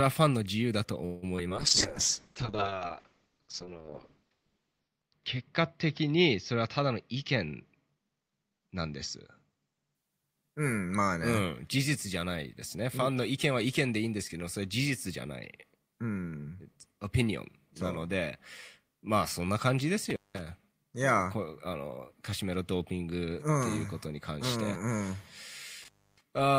れはファンの自由だと思います。ただ、その、結果的にそれはただの意見なんです。うん、まあね、うん。事実じゃないですね。ファンの意見は意見でいいんですけど、それ事実じゃない。うん。オピニオンなので、まあそんな感じですね。いや。あの、カシメロドーピングっていうことに関して。うん、うんうんあ